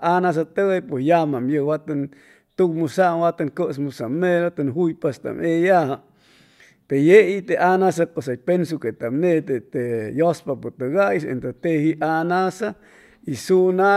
pues llama'am yey ya way tucmusaan ya way cusmusan meru tun juypastaan ellaju pe yeiy te anasa pues uy pensucpa nete te uy yusucpapu tugay y tejl anasa y sunaca